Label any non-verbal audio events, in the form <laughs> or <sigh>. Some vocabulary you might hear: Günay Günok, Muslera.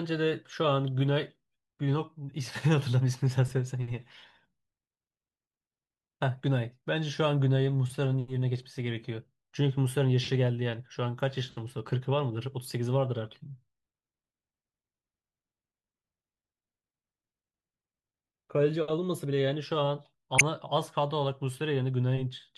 bence de şu an Günay Günok ismini <laughs> hatırlam ismini sen söylesen Heh, Günay. Bence şu an Günay'ın Muslera'nın yerine geçmesi gerekiyor. Çünkü Muslera'nın yaşı geldi yani. Şu an kaç yaşında Muslera? 40'ı var mıdır? 38'i vardır artık. Kaleci alınması bile yani şu an ana, az kadro olarak Muslera yerine Günay'ın çı-